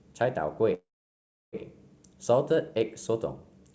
Chai Tow Kway Salted Egg Sotong